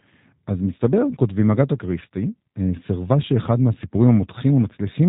אז מסתבר, כותבים אגת אקריסטי, אה, סירבה שאחד מהסיפורים המותחים המצליחים